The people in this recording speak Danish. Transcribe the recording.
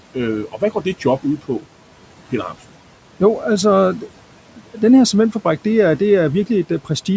Øh, og hvad går det job ud på, Peter Hamsen? Jo, altså, den her cementfabrik, det er, det er virkelig et øh,